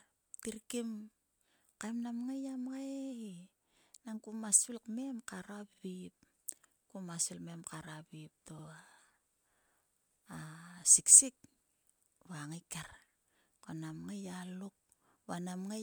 ptira kim kaem nam ngai gia mgai he. Nang kuma svil kmem kar a vep kuma svill kmem kar a vep to a siksik va a ngaeker ko nam ngai gia lok nam ngai